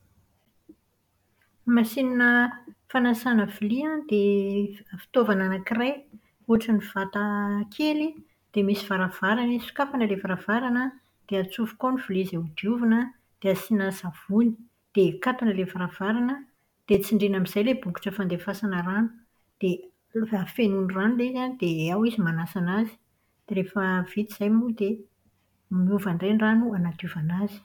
Ny masinina fanasana vilia an dia fitaovana ankiray ohatran'ny vata kely dia misy varavarana izy. Sokafana ilay varavarana an, dia atsofoka ao ny vilia izay hodiovina, dia asiana savony. Dia akatony ilay varavarana, dia tsindrina amin'izay ilay bokotra fandefasana rano. Dia fenoiny rano ilay izy an dia ao izy manasa anazy. Dia rehefa vita izay moa dia miova indray ny rano hanadiovana azy.